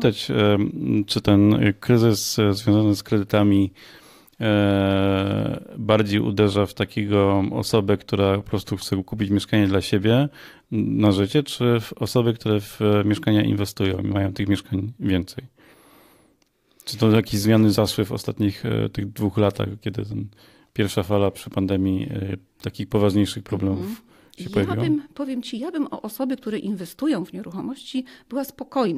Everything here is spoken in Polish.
dopytać, no. czy ten y, kryzys e, związany z kredytami e, bardziej uderza w takiego osobę, która po prostu chce kupić mieszkanie dla siebie na życie, czy w osoby, które w e, mieszkania inwestują i mają tych mieszkań więcej? Czy to jakieś zmiany zaszły w ostatnich tych dwóch latach, kiedy ten pierwsza fala przy pandemii takich poważniejszych problemów mhm się ja pojawiło? Bym, powiem ci, ja bym o osoby, które inwestują w nieruchomości, była spokojna.